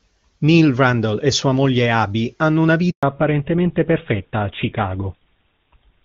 Neil Randall e sua moglie Abby hanno una vita apparentemente perfetta a Chicago.